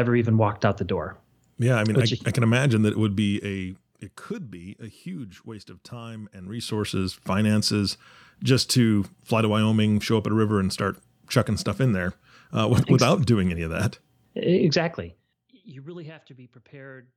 ever even walked out the door. Yeah, I mean, I, I, can imagine that it would be a, it could be a huge waste of time and resources, finances, just to fly to Wyoming, show up at a river, and start chucking stuff in there uh, without doing any of that. Exactly. You really have to be prepared